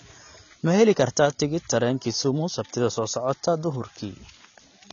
ma heli karaa tigidh tareen kisumu sabtida soo socota duhurkii